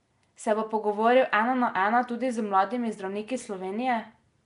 Se bo pogovoril ena na ena tudi z Mladimi zdravniki Slovenije?